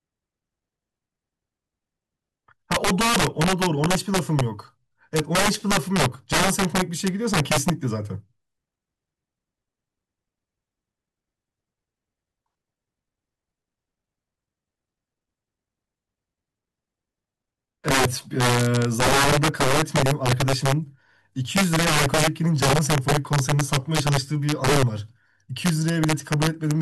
Ha o doğru. Ona doğru. Ona hiçbir lafım yok. Evet ona hiçbir lafım yok. Canlı senfonik bir şey gidiyorsan kesinlikle zaten. Evet eee, zamanında kabul etmediğim arkadaşımın 200 liraya Hayko Cepkin'in canlı senfonik konserini satmaya çalıştığı bir anım var. 200 liraya bileti kabul etmedim